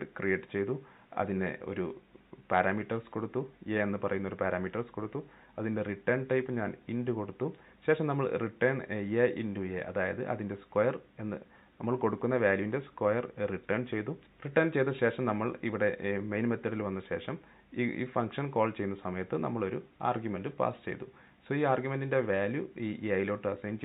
create ചെയ്തു അതിനെ ഒരു പാരാമീറ്റേഴ്സ് കൊടുത്തു എ എന്ന് പറയുന്ന ഒരു പാരാമീറ്റേഴ്സ് കൊടുത്തു അതിൻ്റെ റിട്ടേൺ ടൈപ്പ് ഞാൻ ഇൻറ്റു കൊടുത്തു ശേഷം നമ്മൾ റിട്ടേൺ എ ഇൻറ്റു എ അതായത് അതിൻ്റെ സ്ക്വയർ എന്ന് നമ്മൾ കൊടുക്കുന്ന വാല്യൂവിൻ്റെ സ്ക്വയർ റിട്ടേൺ ചെയ്തു റിട്ടേൺ ചെയ്ത ശേഷം നമ്മൾ ഇവിടെ മെയിൻ മെത്തേഡിൽ വന്ന ശേഷം ഈ ഈ ഫംഗ്ഷൻ കോൾ ചെയ്യുന്ന സമയത്ത് നമ്മളൊരു ആർഗ്യുമെൻറ്റ് പാസ് ചെയ്തു സോ ഈ ആർഗ്യുമെൻറ്റിൻ്റെ വാല്യൂ ഈ എയിലോട്ട് അസൈൻ